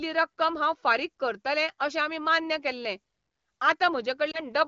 रक्कम हांव फारीक करतलें अशें आमी मान्य केल्ले. आतां म्हजेकडल्यान डबल